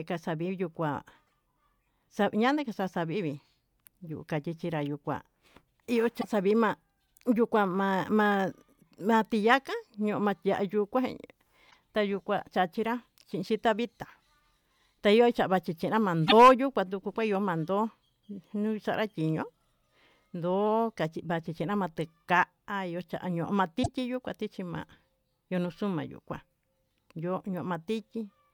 xaiyuu kuá xa'a ñana kaxa'a xavivi, yuu kachichinrá yuu kuá iho cha'a xavima'a yuu kua ma'a ma'a matiyaka ñoo mayukua takuan xhinrá iin xhita vitá, tayo'o machichinrá tanyo'o yuka tuu kueyo manyo'o ñiuu xanrá chiño'o ndo'o kachichina mateka'a ayo'o xaño matichí yuu kua tichí ma'a yuu maxuna yuu kua yoño'o matichí